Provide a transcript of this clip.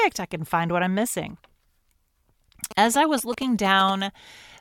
I can find what I'm missing. As I was looking down